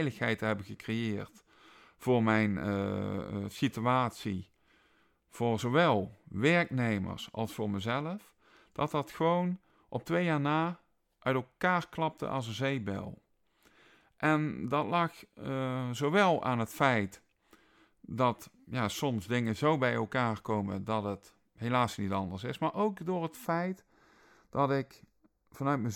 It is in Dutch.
veiligheid hebben gecreëerd voor mijn eh, eh, situatie, voor zowel werknemers als voor mezelf, dat dat gewoon op twee jaar na uit elkaar klapte als een zeebel. En dat lag eh, zowel aan het feit dat ja, soms dingen zo bij elkaar komen dat het helaas niet anders is, maar ook door het feit dat ik vanuit